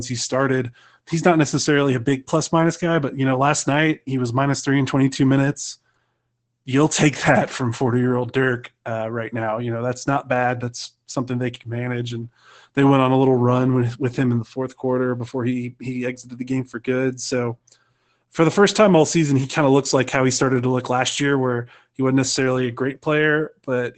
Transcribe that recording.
he started, he's not necessarily a big plus minus guy, but you know, last night he was minus three in twenty two minutes. You'll take that from forty year old Dirk uh, right now. You know, that's not bad. That's something they can manage. And they went on a little run with, with him in the fourth quarter before he he exited the game for good. So for the first time all season, he kind of looks like how he started to look last year, where he wasn't necessarily a great player, but